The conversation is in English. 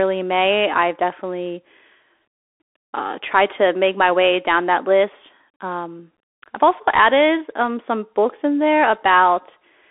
early May. I've definitely uh, tried to make my way down that list. Um, I've also added um, some books in there about